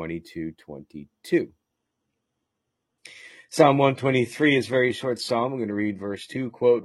22 22. Psalm 123 is a very short psalm. I'm going to read verse 2. Quote,